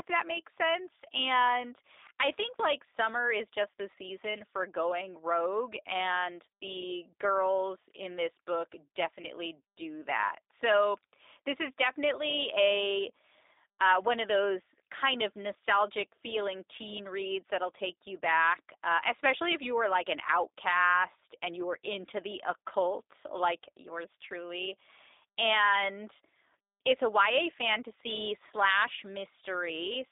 that makes sense. And I think like summer is just the season for going rogue, and the girls in this book definitely do that. So, this is definitely a uh, one of those kind of nostalgic feeling teen reads that'll take you back, uh, especially if you were like an outcast and you were into the occult, like yours truly. And it's a YA fantasy slash mystery.